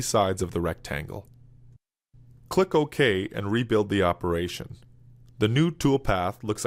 sides of the rectangle. Click OK and rebuild the operation. The new toolpath looks